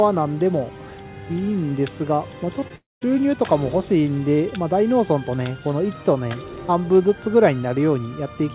は何でもいいんですが、まあ、ちょっと収入とかも欲しいんで、まあ、大農村とね、この1とね、半分ずつぐらいになるようにやっていき